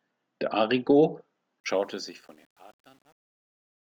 D’Arrigo schaute sich von den Adlern ab, wie sie die